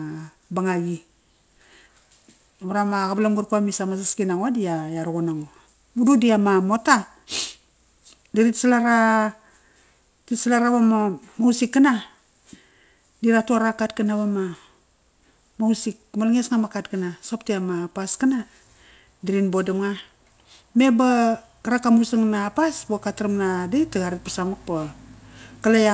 bangagi. Varama qavalam qarkom isa ma saski nango di ia ruqun nango. Madu di ama mota da ritsal ara titsal ara vama usikana di ra tu ara katkana vama house sick ma langesnga ma katkkana. Soqop di ama paskana da rin bodamnga. Me ba qarak ka musang na pas, ba qoir kataram na date da qaret ba samak ba qala ianga